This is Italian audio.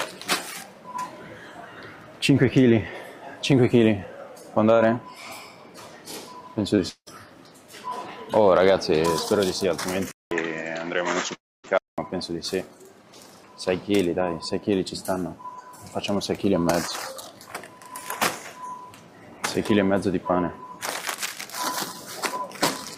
5 kg 5 kg può andare? penso di oh ragazzi spero di sì altrimenti andremo nel supermercato ma penso di sì 6 kg dai 6 kg ci stanno facciamo 6 kg e mezzo 6 kg e mezzo di pane